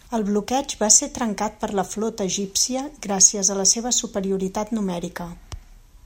El bloqueig va ser trencat per la flota egípcia gràcies a la seva superioritat numèrica.